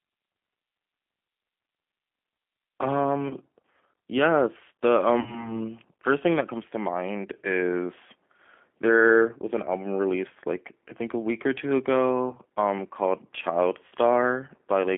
Um, yes, the um first thing that comes to mind is There was an album released like I think a week or two ago, um, called Child Star by like